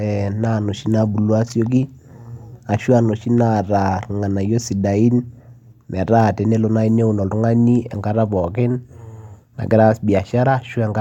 eh naa noshi nabulu asioki ashua inoshi naata irng'anayio sidain metaa tenelo naaji neun oltung'ani enkata pookin nagira aas biashara ashu enkata